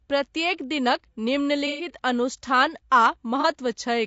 प्रत्येक दिनक निम्नलिखित अनुष्ठान आ महत्व छैक।